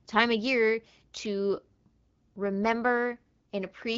time of year to remember and